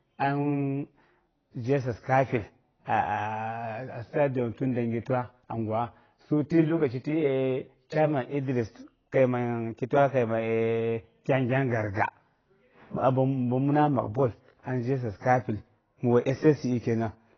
GSS Kafel stadium a Dngi twa, nghe angwa twa. Pi lokashi ti Chairman Idris Keinang ti twa kei me kin gyang Garga mi a bomina mak ball an GSS Kapil mi wui SSCE Kenan.